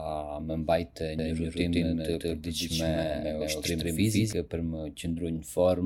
me mbajtë një rutinë të përditshme me ushtrime fizike për me qëndru në formë